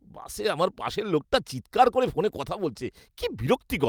বাসে আমার পাশের লোকটা চিৎকার করে ফোনে কথা বলছে। কী বিরক্তিকর!